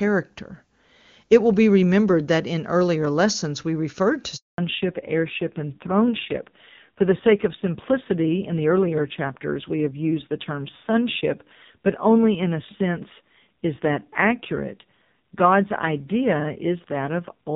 character. It will be remembered that in earlier lessons we referred to sonship, heirship, and throneship. For the sake of simplicity, in the earlier chapters we have used the term sonship, but only in a sense is that accurate. God's idea is that of